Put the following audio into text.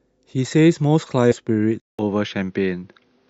he says most clients spirits over champagne